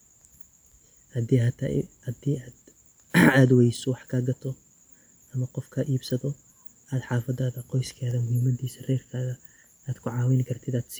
haddii aad weyso wax kaa gato ama qof kaa iibsado aad xafadaada qoyskaada muhimadiisa rerkaada aad ku caawini kartid aad